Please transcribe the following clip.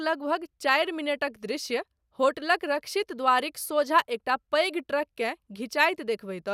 लगभग चारि मिनटक दृश्य, होटलक रक्षित द्वारिक सोझाँ एकटा पैघ ट्रककेँ घिचाइत देखबैत